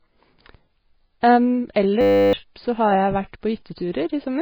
Ellers p så har jeg vært på hytteturer i sommer.